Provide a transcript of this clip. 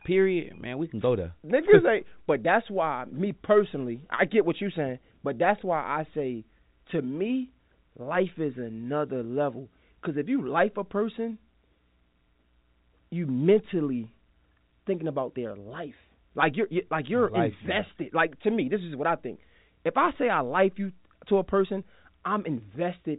period, man, we can go there. Niggas ain't. But that's why, me personally, I get what you saying, but that's why I say, to me, life is another level. Because if you life a person, you mentally thinking about their life. Like you're, you're like you're life, invested. Man. Like to me, this is what I think. If I say I life you to a person, I'm invested